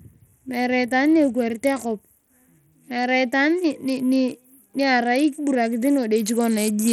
meere itaan niekwerit akop meere itaan niarai kiburakis tani odiochichi kona ejie.